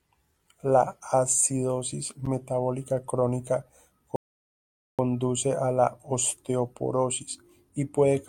La acidosis metabólica crónica conduce a la osteoporosis y puede